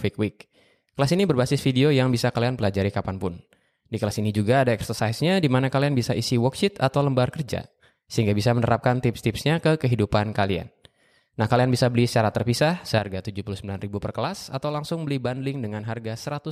Perfect Week. Kelas ini berbasis video yang bisa kalian pelajari kapanpun. Di kelas ini juga ada exercise-nya di mana kalian bisa isi worksheet atau lembar kerja, sehingga bisa menerapkan tips-tipsnya ke kehidupan kalian. Nah, kalian bisa beli secara terpisah seharga 79.000 per kelas atau langsung beli bundling dengan harga